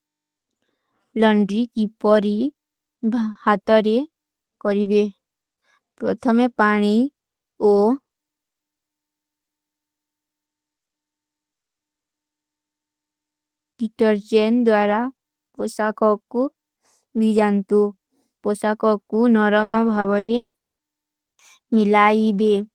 ଲଂଡ୍ରୀ କୀ ପରୀ ହାତରେ କରିବେ। ପ୍ରଥମେ ପାନୀ ଓ ଦିଟର୍ଚେନ ଦ୍ଵାରା ପୋଶାକୋ କୂ ବିଜାନତୂ। ପୋଶାକୋ କୂ ନରମା ଭାଵରେ ମିଲାଈବେ